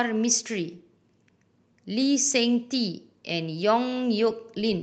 Mistri Lee Seng Tee and Yong Nyuk Lin